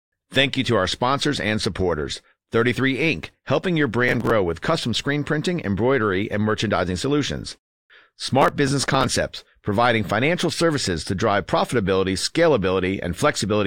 Thank you to our sponsors and supporters. 33 Inc., helping your brand grow with custom screen printing, embroidery, and merchandising solutions. Smart Business Concepts, providing financial services to drive profitability, scalability, and flexibility